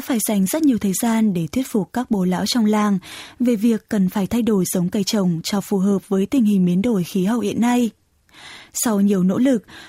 phải dành rất nhiều thời gian để thuyết phục các bố lão trong làng về việc cần phải thay đổi giống cây trồng cho phù hợp với tình hình biến đổi khí hậu hiện nay. Sau nhiều nỗ lực,